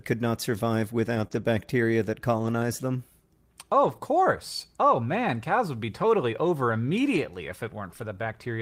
could not survive without the bacteria that colonize them? Oh, of course. Oh, man, cows would be totally over immediately if it weren't for the bacteria